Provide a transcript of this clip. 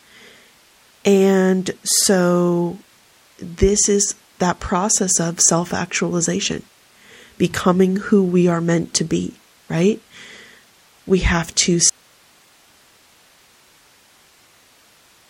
And so this is that process of self actualization, becoming who we are meant to be, right? We have to step